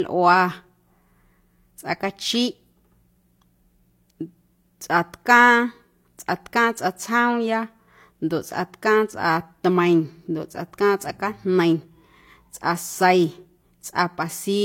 cwilalꞌua, tsꞌa cachiꞌ, tsꞌatcaaⁿ, tsꞌatcaaⁿ tsꞌa tsjoomya ndoꞌ tsꞌatcaaⁿ tsꞌatmeiⁿ ndoꞌ tsꞌatcaaⁿ tsꞌa cajneiⁿ, tsꞌasei, tsꞌa pasilla.